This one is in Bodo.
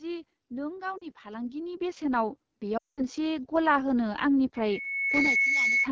दि नों गावनि फालांगिनि बेसेनाव बेयाव मोनसे गला होनो आंनिफ्राय गनायथि लानो